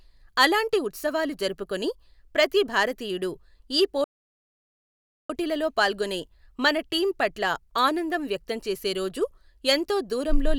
అలాంటి ఉత్సవాలు జరుపుకుని ప్రతి భారతీయుడూ ఈ పోటీలలో పాల్గొనే మన టీం పట్ల ఆనందం వ్యక్తం చేసే రోజు ఎంతో దూరంలో